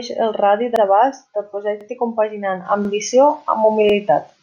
el radi d'abast del projecte compaginant ambició amb humilitat.